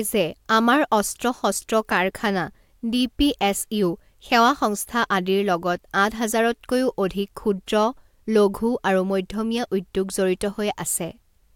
যে, আমাৰ অস্ত্ৰ শস্ত্ৰ কাৰখানা, ডি পি এছ ইউ, সেৱা সংস্থা আদিৰ লগত আঠ হাজাৰতকৈও অধিক ক্ষূদ্ৰ, লঘূ আৰু মধ্যমীয়া উদ্যোগ জড়িত হৈ আছে।